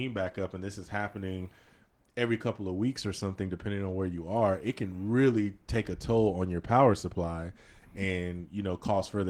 back up, and this is happening every couple of weeks or something, depending on where you are, it can really take a toll on your power supply and you know cause further